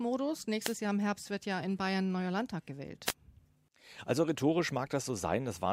Nächstes Jahr im Herbst wird ja in Bayern ein neuer Landtag gewählt. Also rhetorisch mag das so sein, das waren